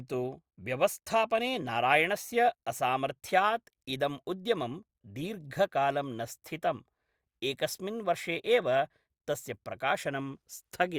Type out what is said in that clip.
व्यवस्थापने नारायणस्य असामर्थ्यात् इदम् उद्यमं दीर्घकालं न स्थितम्, एकस्मिन् वर्षे एव तस्य प्रकाशनं स्थगितम्।